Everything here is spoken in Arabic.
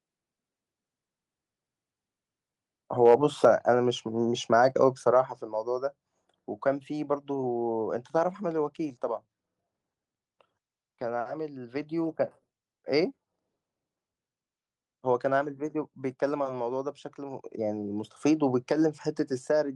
هو بص انا مش مش معاك قوي بصراحه في الموضوع ده وكان في برضو انت تعرف احمد الوكيل طبعا كان عامل فيديو كان ايه هو كان عامل فيديو بيتكلم عن الموضوع ده بشكل م- يعني مستفيض وبيتكلم في حته السعر